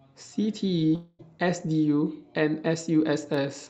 C T S D U and S U S S